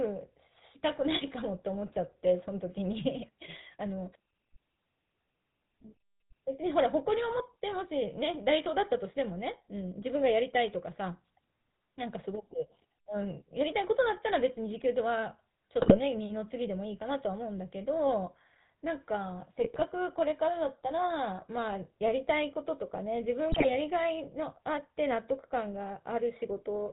くしたくないかもって思っちゃって、その時に。あの、別にほら、誇りを持ってもしね、ダイソーだったとしてもね、うん、自分がやりたいとかさ、なんかすごく、うん、やりたいことだったら別に時給とはちょっとね、二の次でもいいかなとは思うんだけど、なんかせっかくこれからだったら、まあやりたいこととかね、自分がやりがいのあって納得感がある仕事